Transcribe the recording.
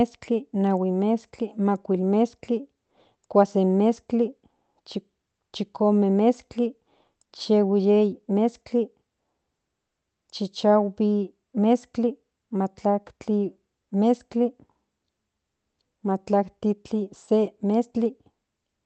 mezkli nahuim mezkli makuili mezkli chikuase mezkli chicome mezkli chiyei mezkli chinahui mezzkli mtajtli mezzkli matlajtlise mezkli